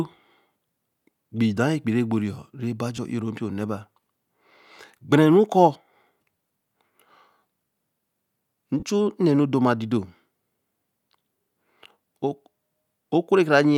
n chu ē nn̄e nu do ma didor o ku re kara yin